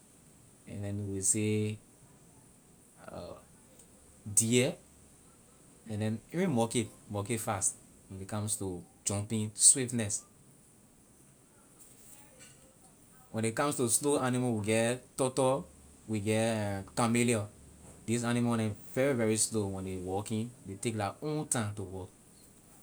and then they will say uh deer and then even monkey monkey fast when it comes to jumping swiftness. when ley comes to slow animal animal we get turtle we get eh chameleon these animal neh very very slow when they walking ley take their own time to walk.